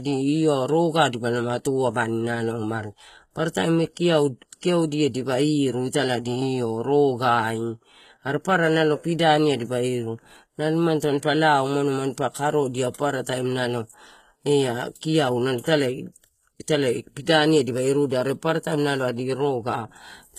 ladi io roga tipana to a bananan man. Parataim etia ukeu dia dipa io ro utala dia roga in. Parapara naloko pidame dipa eivo. Manman tonpala manman pakaro dieu parataim nalo iea kiau man talaei, i talaei pidadiam ea roga ea parataim nalo di roga,